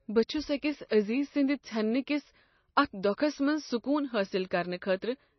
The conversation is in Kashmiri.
بہٕ چھس أکِس عزیز سٕندِ ژھننہٕ کس اتھ دۄکھس منٛز سکوٗن حٲصل کرنہٕ خٲطرٕ